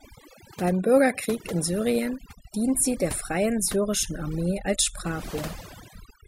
Beim Bürgerkrieg in Syrien dient sie der Freien Syrischen Armee als Sprachrohr.